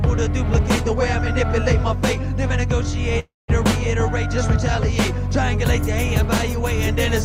to duplicate the way I manipulate my fate triangulate, they ain't evaluate, and then